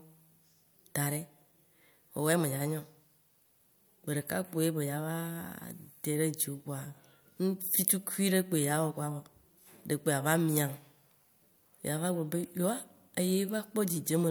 daɖɛ vɔa wo ya me dza nya o. Gbe ɖeka kpoe be dza va ɖe ɖe dziwò. Kpoa, nu vitukui ɖe kpoe ya wɔ kpoa, ɖe kpo ba va miam, ya va gblɔ be eye ye va kpɔ dzidzeme